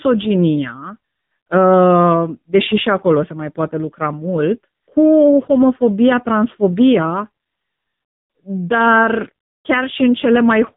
misoginia, uh, deși și acolo se mai poate lucra mult, cu homofobia, transfobia, dar chiar și în cele mai